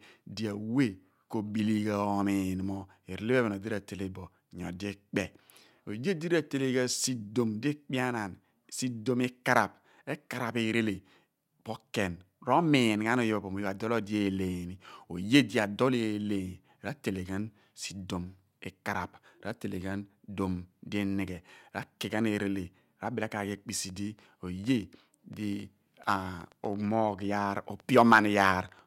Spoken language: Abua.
di awe ko obiligha omiin mo erele pho ephen nyodi r'atele bo ikpe oye di r'atelle ghan sidom di ikpe anaan r'ekaraph erele, ro/miin ghan oye pho po pho mo adol odi eeleeny ni, loor esi di oye di adol eeleeny ra/tele ghan sulom di i/nighe, ra/ki eerele r'ekpisi di oye upioman yaar